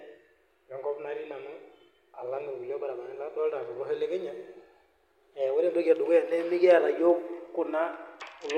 kop natii nanu alang irkulie barabarani ladolita to losho le Kenya ore etoki edukuya naa: Mikiata yiook kuna kulo